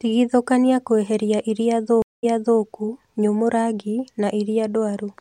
Tigithũkania kweheria iria thũku, nyumu rangi na iria ndwaru